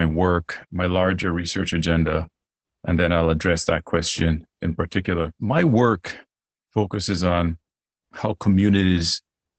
work, my larger research agenda, and then I'll address that question in particular. My work focuses on how communities